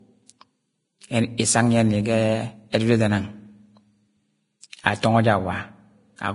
yẹnẹ isang yẹ ni ga ẹdudu yẹ ẹdanang atọngọ je awa